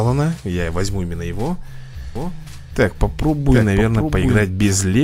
Алана Я возьму именно его Так, попробую, наверное, поиграть без